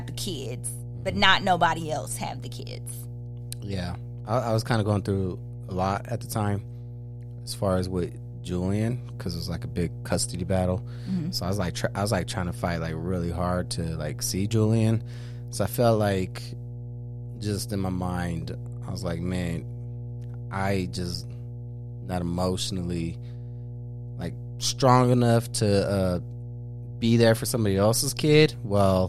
the kids, mm. but mm-hmm. not nobody else have the kids. Yeah, I, I was kind of going through a lot at the time, as far as with Julian because it was like a big custody battle. Mm-hmm. So I was like, tr- I was like trying to fight like really hard to like see Julian. So I felt like just in my mind, I was like, man, I just not emotionally like strong enough to uh, be there for somebody else's kid. Well,